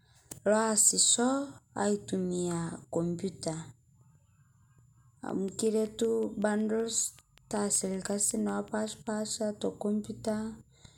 loasisho aitumia kompyuta amu kiretuu bundles taasie lkasin opaspasha to kompyuta